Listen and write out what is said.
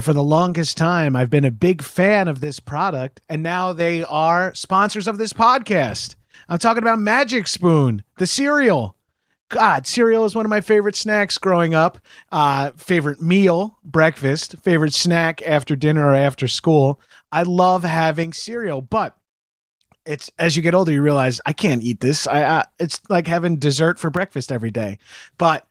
for the longest time, I've been a big fan of this product, and now they are sponsors of this podcast. I'm talking about Magic Spoon, the cereal. God, cereal is one of my favorite snacks growing up. Uh, favorite meal, breakfast, favorite snack after dinner or after school. I love having cereal, but it's as you get older, you realize I can't eat this. I, it's like having dessert for breakfast every day. But